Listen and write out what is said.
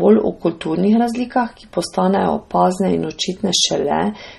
bolj o kulturnih razlikah, ki postanejo opazne in očitne šele,